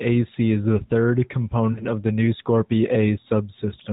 Ac is the third component of the Nu Scorpii A subsystem.